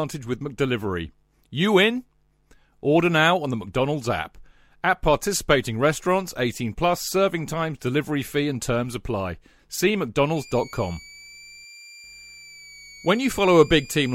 advantage with McDelivery. You in? Order now on the McDonald's app. At participating restaurants, 18 plus, serving times, delivery fee, and terms apply. See McDonald's.com. When you follow a big team